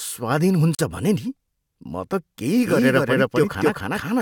स्वादहीन हुन्छ भने नि, म त केही गरेर पनि त्यो खाना खान